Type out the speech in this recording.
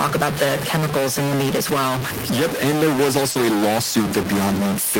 talk about the chemicals in the meat as well. Yep. And there was also a lawsuit that Beyond Meat